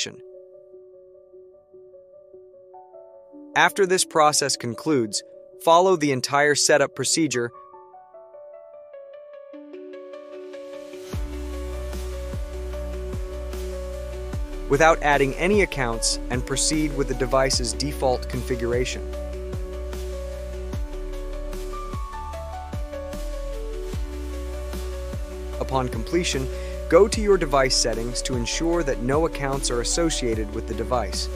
After this process concludes, follow the entire setup procedure without adding any accounts and proceed with the device's default configuration. Upon completion, go to your device settings to ensure that no accounts are associated with the device.